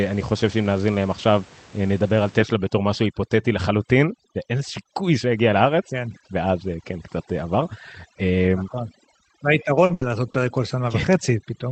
שאני חושב שאם נאזין להם עכשיו, נדבר על טסלה בתור משהו היפותטי לחלוטין, ואין סיכוי שהגיע לארץ, כן. ואז כן, קצת עבר. נכון. מה היתרון בלעשות פרק כל שנה כן. וחצי, פתאום אתה...